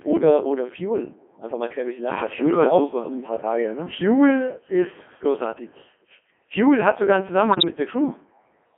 Oder, oder Fuel. Einfach mal quer durch die Landschaft. Ah, Fuel war ja super. Ein paar Tage, ne? Fuel ist großartig. Fuel hat sogar einen Zusammenhang mit der Crew.